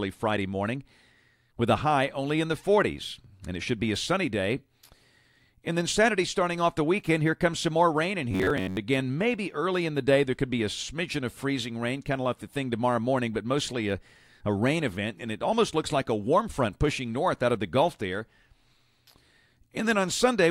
Friday morning with a high only in the 40s. And it should be a sunny day and then Saturday, starting off the weekend, here comes some more rain in here. And again, maybe early in the day, there could be a smidgen of freezing rain, kind of like the thing tomorrow morning, but mostly a, a rain event. And it almost looks like a warm front pushing north out of the Gulf there. And then on Sunday,